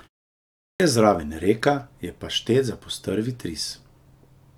je zraven reka, je paštet za postrvji tris.